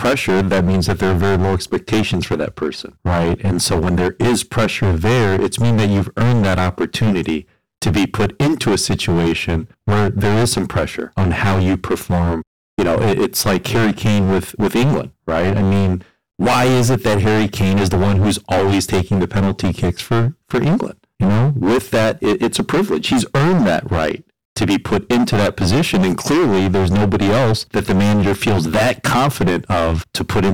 pressure, that means that there are very low expectations for that person, right? And so when there is pressure there, it's mean that you've earned that opportunity to be put into a situation where there is some pressure on how you perform. You know, it, it's like Harry Kane with with England, right? I mean, why is it that Harry Kane is the one who's always taking the penalty kicks for for England? You know, with that, it, it's a privilege. He's earned that right to be put into that position. And clearly, there's nobody else that the manager feels that confident of to put